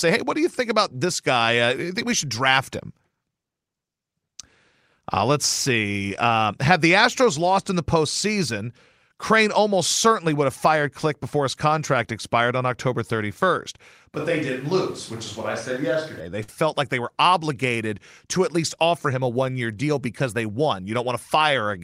say, hey, what do you think about this guy? Uh, I think we should draft him. Uh, let's see. Uh, had the Astros lost in the postseason, Crane almost certainly would have fired Click before his contract expired on October 31st, but they didn't lose, which is what I said yesterday. They felt like they were obligated to at least offer him a one year deal because they won. You don't want to fire a